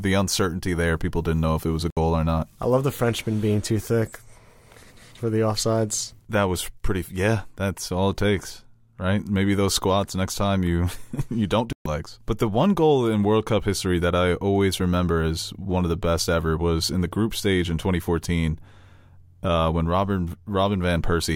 uncertainty there, people didn't know if it was a goal or not. I love the Frenchman being too thick for the offsides. That was pretty. Yeah, that's all it takes right? Maybe those squats next time you you don't do legs. But the one goal in World Cup history that I always remember as one of the best ever was in the group stage in 2014 uh, when Robin Robin van Persie